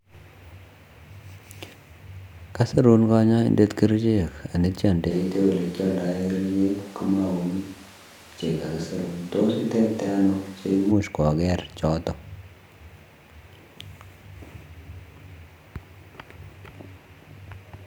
Kasirun kanyaindet kerchek atya ndeite ole kialdae kerchek komakomii che kakisirun tos itepte anoo cheimuch koker chotok